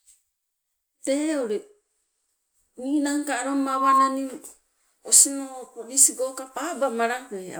tee ule ninangka aloma awananing osino ponis goka paba malape